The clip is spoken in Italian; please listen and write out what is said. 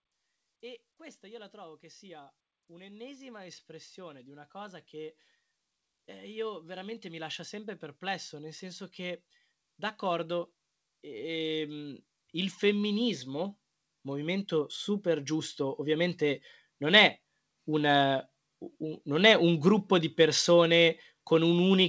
E questa io la trovo che sia un'ennesima espressione di una cosa che eh, io veramente mi lascia sempre perplesso, nel senso che, d'accordo, ehm, il femminismo, movimento super giusto, ovviamente non è, una, un, eh, non è un gruppo di persone con un'unica